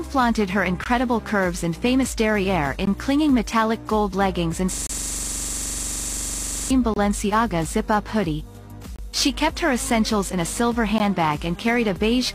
flaunted her incredible curves and famous derriere in clinging metallic gold leggings and cream Balenciaga zip-up hoodie. She kept her essentials in a silver handbag and carried a beige